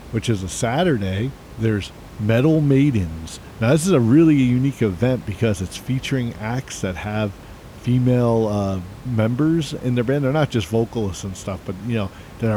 which is a Saturday, there's Metal Maidens. Now, this is a really unique event because it's featuring acts that have female uh, members in their band. They're not just vocalists and stuff, but you know, that are